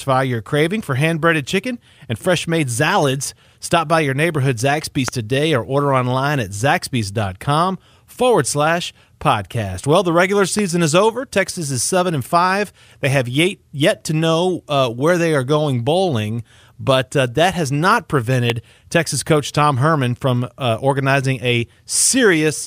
your craving for hand breaded chicken and fresh made salads. Stop by your neighborhood Zaxby's today or order online at zaxby's.com forward slash podcast. Well, the regular season is over. Texas is seven and five. They have yet yet to know uh, where they are going bowling, but uh, that has not prevented Texas coach Tom Herman from uh, organizing a serious